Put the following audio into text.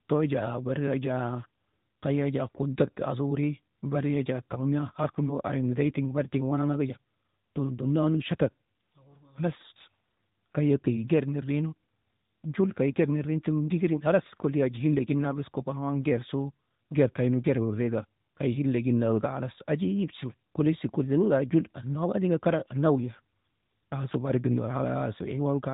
too jaa barik yaa jaa kay yaa jaa kudat aasub wiurii bar yak jaa kaŋ naa hak niday tiŋ bar tiŋ wanaŋa ka jaa ton dumnan chatat halas kay yak keyi ger nindrin jul kay ger nindrii tiŋgu ndiŋirin halas kolii yak hillek gin naa bes kokon ger su ger kaynu ger windrii ka bee hillek gin naan ka halas ajiib siŋen kolisi koli ninŋaa andaka karan anna wuyaa aasu barigin ner waŋ kaa